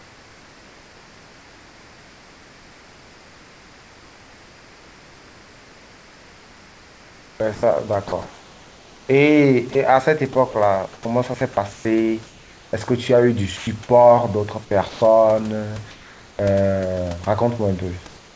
Ouais, ça, d'accord. Et, et à cette époque-là, comment ça s'est passé? Est-ce que tu as eu du support d'autres personnes? Euh, raconte-moi un peu.